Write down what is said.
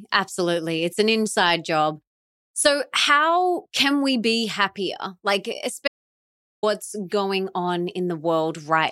Absolutely. It's an inside job. So, how can we be happier? Like, especially what's going on in the world right